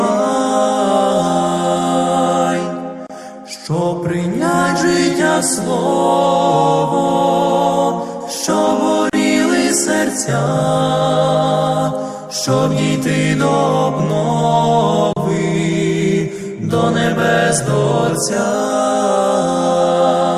відкривай, що прийнять життя слово, що горіли серця, щоб дійти до обнов до небесного Отця,